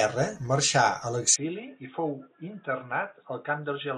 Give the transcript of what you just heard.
guerra marxà a l'exili i fou internat al camp d'Argelers.